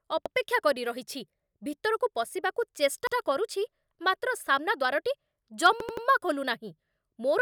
ଅପେକ୍ଷା କରି ରହିଛି, ଭିତରକୁ ପଶିବାକୁ ଚେଷ୍ଟା କରୁଛି, ମାତ୍ର ସାମ୍ନା ଦ୍ୱାରଟି ଜମା ଖୋଲୁନାହିଁ! ମୋର